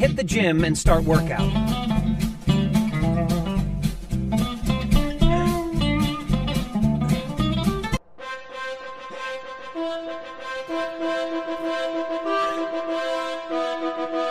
hit the gym and start workout.